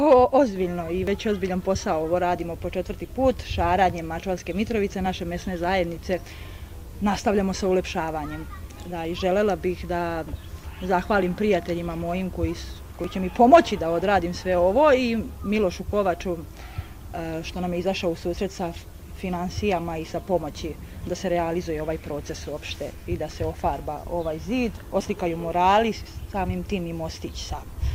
ozbiljno i već ozbiljan posao. Ovo radimo po četvrti put, šaranje Mačvanske Mitrovice, naše mesne zajednice. Nastavljamo sa ulepšavanjem. Da, I želela bih da zahvalim prijateljima mojim koji, koji će mi pomoći da odradim sve ovo i Milošu Kovaču, E, što nam je izašao u susret sa finansijama i sa pomoći da se realizuje ovaj proces uopšte i da se ofarba ovaj zid, oslikaju morali, samim tim i mostić sam.